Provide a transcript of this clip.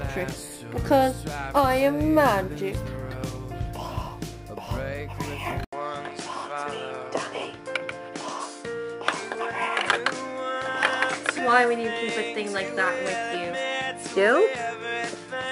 trick because I am magic ones follow. why would you keep a thing like that with you. Guilt?